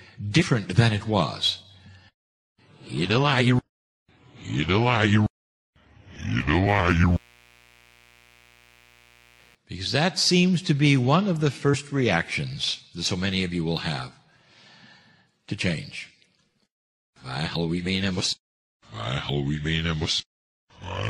different than it was, it'll you. It'll you. it you. Because that seems to be one of the first reactions that so many of you will have to change para Halloweenemos, para Halloweenemos, para